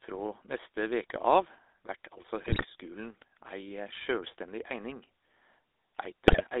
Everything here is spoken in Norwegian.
Frå neste veke av vert altså høgskulen ei sjølvstendig eining, eit